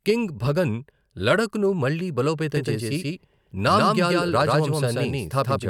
King Bhagan లడఖ్ను మళ్లీ బలోపేతం చేసి, నామ్ గ్యాల్ రాజవంశాన్ని స్థాపించాడు.